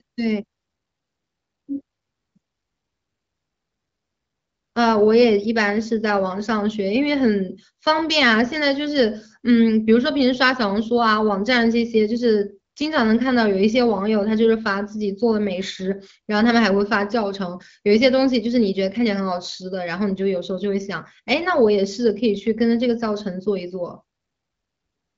对，啊，我也一般是在网上学，因为很方便啊。现在就是，嗯，比如说平时刷小红书啊、网站这些，就是经常能看到有一些网友他就是发自己做的美食，然后他们还会发教程。有一些东西就是你觉得看起来很好吃的，然后你就有时候就会想，哎，那我也试着可以去跟着这个教程做一做。